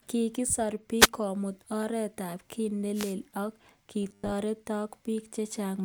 Kikisor bik kobun oret ab ki nelelel ako kitoretok bik chechang